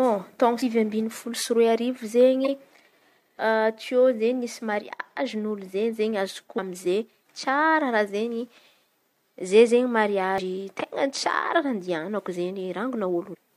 Taôn̈o sivy ambiny folo sy aroa arivo izen̈y teo izen̈y misy mariazy n'olo izen̈y azoko tamy izen̈y tsara raha izen̈y, zey izen̈y mariazy ten̈a tsara nandehan̈ako izen̈y rangy nahaolo